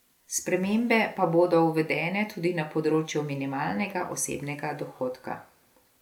Spremembe pa bodo uvedene tudi na področju minimalnega osebnega dohodka.